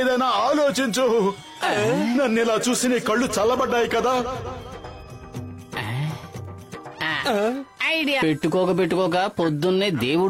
ఏదైనా ఆలోచించు నన్ను ఇలా చూసి నీ కళ్ళు చల్లబడ్డాయి కదా हाँ। हाँ। आइडिया పెట్టుకోక పెట్టుకోక పొద్దున్నే దేవుడితో